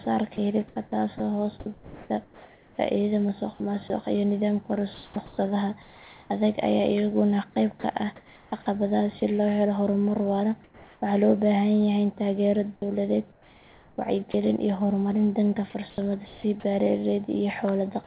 saarka hilibka taasoo hoos u dhigta faa'iidada. Musuqmaasuqa iyo nidaamka ruqsadaha adag ayaa iyaguna qayb ka ah caqabadaha. Si loo helo horumar waara, waxaa loo baahan yahay taageero dowladeed, wacyigelin iyo horumarin dhanka farsamada si beeraleyda iyo xoolo